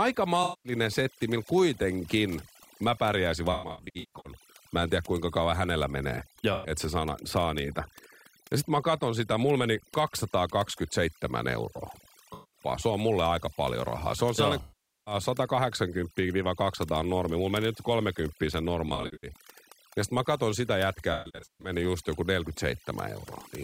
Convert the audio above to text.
aika maltillinen setti, millä kuitenkin mä pärjäisin varmaan viikon. Mä en tiedä kuinka kauan hänellä menee, että se saa, saa niitä. Ja sitten mä katson sitä, mulla meni 227 euroa kauppaa. Se on mulle aika paljon rahaa. Se on sellainen 180-200 normi. Mulla meni nyt 30 sen normaali yli. Ja sitten mä katson sitä jätkää silleen, että sillä meni just joku 47 euroa.